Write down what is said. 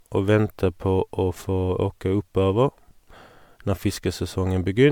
Og ventet på å få åke oppover når fiskesesongen begynt.